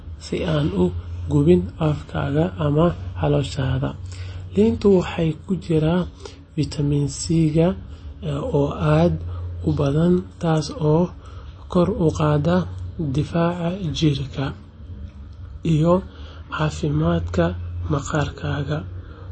si aadan u gubin afkaaga ama calooshaada. Liinta waxaa ku jira fitamiin C oo aad u badan, taas oo kor u qaadda difaaca jirkaaga iyo caafimaadka maqaarkaaga.